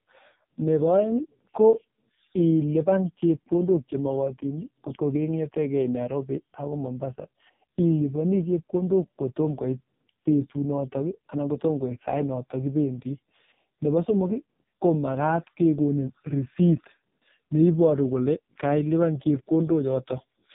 neboo aeng ko ilipan chepkondok che makatin eng kasarta nemakat nebo somong ko makat kekonin risit neibaruu kolee kailipan chepkondok chotok